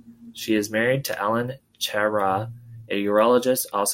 She is married to Allen Chiura, a urologist, also